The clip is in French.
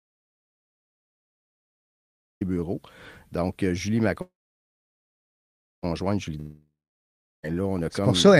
nous des bureaux. Donc, euh, Julie, ma conjointe, Julie ben là, on a comme. C'est pour ça